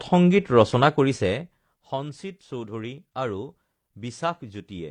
পটসংগীত ৰচনা কৰিছে সঞ্চিত চৌধুৰী আৰু বিষাখ জ্যোতিয়ে